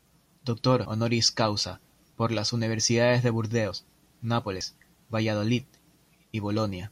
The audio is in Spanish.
Doctor "honoris causa" por las universidades de Burdeos, Nápoles, Valladolid y Bolonia.